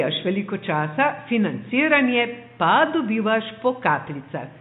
veliko časa, financiranje pa dobivaš po kapljicah